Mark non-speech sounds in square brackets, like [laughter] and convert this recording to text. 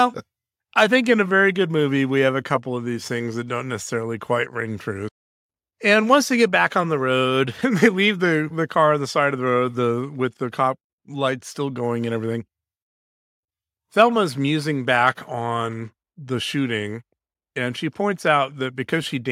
[laughs] I think in a very good movie, we have a couple of these things that don't necessarily quite ring true. And once they get back on the road [laughs] and they leave the, the car on the side of the road the, with the cop lights still going and everything, Thelma's musing back on the shooting. And she points out that because she